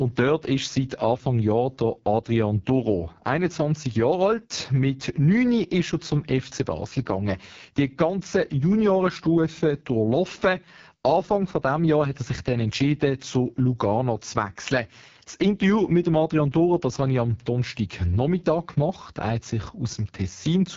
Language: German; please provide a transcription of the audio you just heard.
Und dort ist seit Anfang Jahr der Adrian Doro. 21 Jahre alt. Mit 9 ist er zum FC Basel gegangen. Die ganze Juniorenstufe durchlaufen. Anfang von dem Jahr hat er sich dann entschieden, zu Lugano zu wechseln. Das Interview mit dem Adrian Doro, das habe ich am Donnerstag Nachmittag gemacht. Er hat sich aus dem Tessin